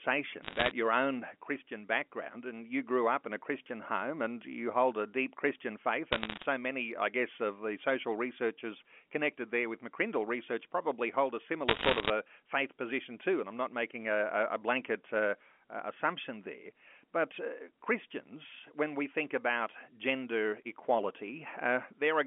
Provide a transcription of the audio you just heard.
conversation about your own Christian background, and you grew up in a Christian home and you hold a deep Christian faith. And so many, I guess, of the social researchers connected there with McCrindle research probably hold a similar sort of a faith position too. And I'm not making a, a blanket uh, uh, assumption there. But uh, Christians, when we think about gender equality, uh, there are